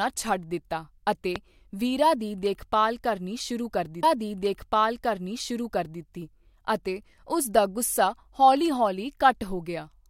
ਛੱਡ ਦਿੱਤਾ ਅਤੇ ਵੀਰਾ ਦੀ ਦੇਖਭਾਲ ਕਰਨੀ ਸ਼ੁਰੂ ਕਰ ਦਿੱਤੀ, ਅਤੇ ਉਸ ਦਾ ਗੁੱਸਾ ਹੌਲੀ ਹੌਲੀ ਘੱਟ ਹੋ ਗਿਆ।